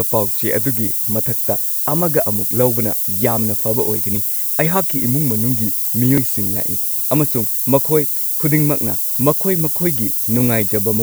ꯄꯥꯎ-ꯆꯦ ꯑꯗꯨꯒꯤ ꯃꯊꯛꯇ ꯑꯃꯒ ꯑꯃꯨꯛ ꯂꯧꯕꯅ ꯌꯥꯝꯅ ꯐꯕ ꯑꯣꯏꯒꯅꯤ! ꯑꯩꯍꯥꯛꯀꯤ ꯏꯃꯨꯡ ꯃꯅꯨꯡꯒꯤ ꯃꯤꯑꯣꯏꯁꯤꯡ ꯂꯥꯛꯏ, ꯑꯃꯁꯨꯡ ꯃꯈꯣꯏ ꯈꯨꯗꯤꯡꯃꯛꯅ ꯃꯈꯣꯏ ꯃꯈꯣꯏꯒꯤ ꯅꯨꯡꯉꯥꯏꯖꯕ